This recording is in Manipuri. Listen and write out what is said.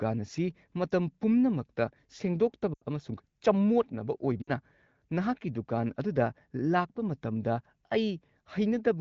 ꯗꯨꯀꯥꯟ ꯑꯁꯤ ꯃꯇꯝ ꯄꯨꯝꯅꯃꯛꯇ ꯁꯦꯡꯗꯣꯛꯇꯕ ꯑꯃꯁꯨꯡ ꯆꯃꯣꯠꯅꯕ ꯑꯣꯏꯕꯅ ꯅꯍꯥꯛꯀꯤ ꯗꯨꯀꯥꯟ ꯑꯗꯨꯗ ꯂꯥꯛꯄ ꯃꯇꯝꯗ ꯑꯩ ꯍꯩꯅꯗꯕꯒꯤ